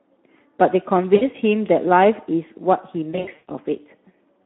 but they convince him that life is what he makes of it